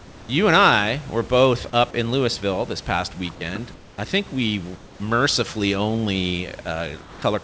you and I were both up in Louisville this past weekend. I think we mercifully only uh, color